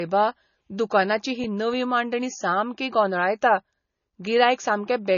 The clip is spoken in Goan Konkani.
सायबा, दुकानाची ही नवी मांडणी सामकी गोंदळायता. गिरायक सामके